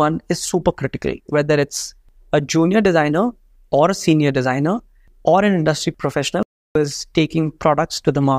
is super critical, whether it's a junior designer or a senior designer or an industry professional is taking products to the